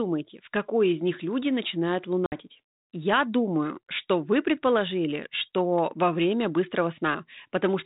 думаете, в какой из них люди начинают лунатить? Я думаю, что вы предположили, что во время быстрого сна, потому что